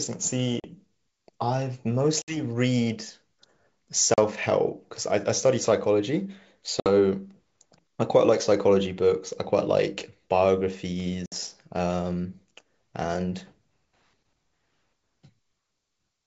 See, I've mostly read self-help because I, I study psychology, so I quite like psychology books. I quite like biographies, um, and